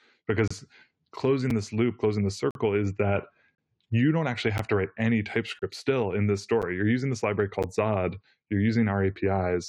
because closing this loop, closing the circle is that you don't actually have to write any TypeScript still in this story. You're using this library called Zod, you're using our APIs.